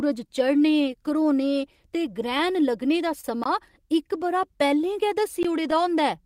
सूरज चढ़ने, घरोने ते ग्रैह्ण लग्गने दा समां इक बरा पैह्‌लें गै दस्सी ओड़े दा होंदा ऐ ।